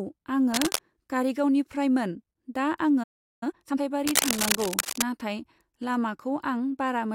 आङो कारिगावनिफ्रायमोन, दा आङो सामथाइबारि थांनांगौ नाथाय लामाखौ आं बारा